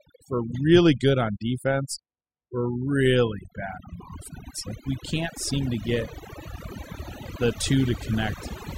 If we're really good on defense, we're really bad on offense. Like we can't seem to get the two to connect